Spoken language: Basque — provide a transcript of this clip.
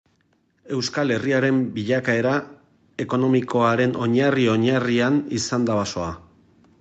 Euskal Herriaren bilakaera ekonomikoaren oinarri-oinarrian izan da basoa.